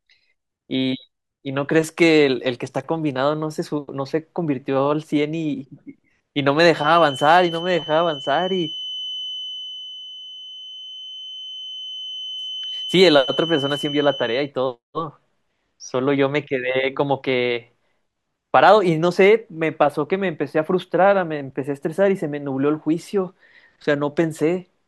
¿Y, y no crees que el, el que está combinado no se, su- no se convirtió al cien y, y no me dejaba avanzar y no me dejaba avanzar? Y sí, la otra persona sí envió la tarea y todo. Solo yo me quedé como que parado y no sé, me pasó que me empecé a frustrar, a- me empecé a estresar y se me nubló el juicio. O sea, no pensé.